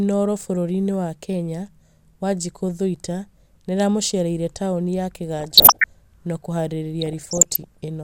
inooro bũrũrinĩ wa Kenya, wanjiku thũita nĩaramũcereire taũninĩ ya kĩganjo na kuharĩrĩria riboti ĩno